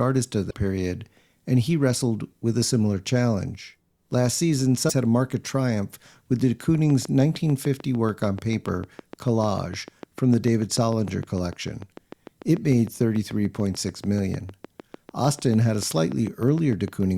artist of period, and he wrestled with a similar challenge. Last season, Sotheby's had a market triumph with de Kooning's 1950 work on paper, Collage, from the David Solinger collection. It made 33.6 million. Ostin had a slightly earlier de Kooning